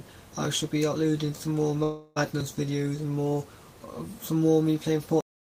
I should be uploading some more Madness videos and more, uh, some more me playing Fortnite